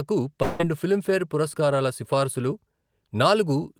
కు పన్నెండు ఫిల్మ్ఫేర్ పురస్కారాల సిఫార్సులు, నాలుగు